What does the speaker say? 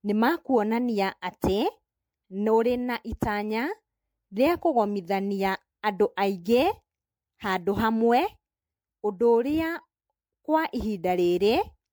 nĩ makuonania atĩ nĩ ũrĩ na itanya rĩakũgomithania andũ aingĩ handũ hamwe ũndũ ũrĩa kwa ihinda rĩrĩ